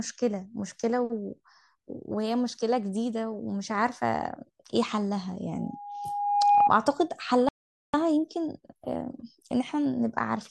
مشكله مشكله و... وهي مشكله جديده ومش عارفه ايه حلها يعني اعتقد حلها يمكن آه، ان احنا نبقى عارفين